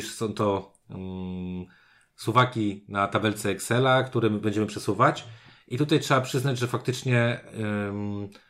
są to um, suwaki na tabelce Excela, które będziemy przesuwać i tutaj trzeba przyznać, że faktycznie um,